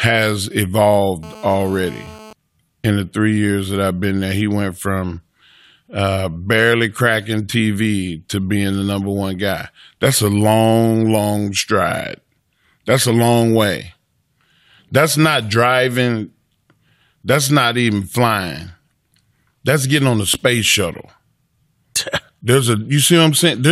has evolved already in the three years that I've been there. He went from uh, barely cracking TV to being the number one guy. That's a long, long stride. That's a long way. That's not driving. That's not even flying. That's getting on the space shuttle. There's a you see what I'm saying?